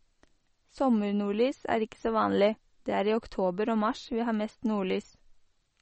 Sommernordlys er ikke så vanlig, det er i oktober og mars vi har mest nordlys.